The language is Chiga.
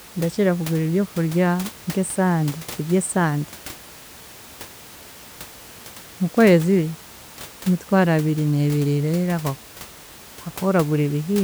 ndakira kugura ebyokudya nk’esande eby’esande, mukwezi? Emitwaro abiri n’ebiri are arahwaho, hakuba oragura ebihimba,